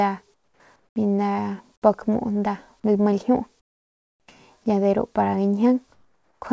nda pik muu nda lame ljuu de ru pa njiaung